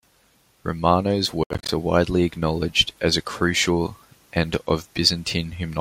Romanos' works are widely acknowledged as a crucial and of Byzantine